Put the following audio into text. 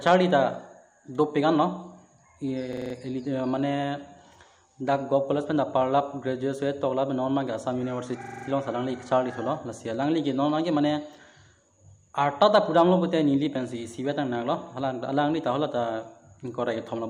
kachari da do pegan no ye ili mane dak go plus pen parlap graduate sue tokla be non ga sam university long salang li char li tholo lasia lang li gi non ge mane arta da pudam lo bute nili pensi siwe tang nang lo halang alang li ta hola ta ingkora ke lo